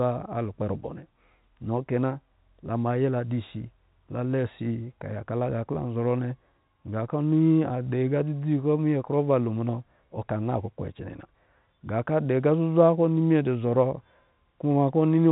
a lukpa rabɔ nnɛ. Nɔ kɛ na, la ma ayɛ dɔ si, la lɛ si ka yaka la gā kɔ̄ lan zɔrɔ nnɛ gā kɔ̄ ɔ nini adɔ̄ agā dzidzi kɔ̄ minyɛ ba krɔ ava lo munɔ ɔ ka na kukwe cɛnɛ na. Zuzwa ga ka dɔ̄ aga zuzwa kɔ̄ nini minyɛ dɔ zɔrɔ kɔ̄ ɔ na kukwe cɛnɛ, kuma kɔ̄ nini